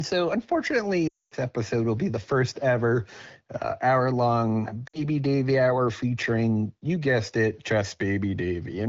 so, unfortunately, episode will be the first ever uh, hour long Baby Davy hour featuring, you guessed it, just Baby Davy. And